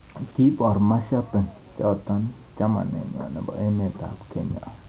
Kiipor mashabii? chotok chamenhwa nepo emeet ap. Kenya